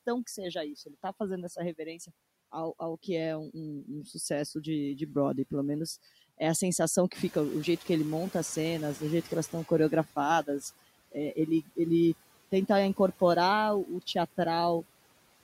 que seja isso. Ele está fazendo essa reverência ao, ao que é um, um, sucesso de, de Broadway. Pelo menos é a sensação que fica, o jeito que ele monta as cenas, o jeito que elas estão coreografadas. É, ele, ele tenta incorporar o teatral